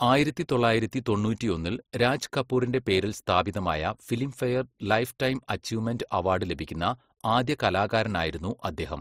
ആയിരത്തി തൊള്ളായിരത്തി തൊണ്ണൂറ്റിയൊന്നിൽ രാജ് കപൂറിന്റെ പേരിൽ സ്ഥാപിതമായ Filmfare lifetime achievement award ലഭിക്കുന്ന ആദ്യ കലാകാരനായിരുന്നു അദ്ദേഹം.